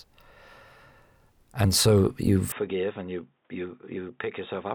And so you forgive and you, you, you pick yourself up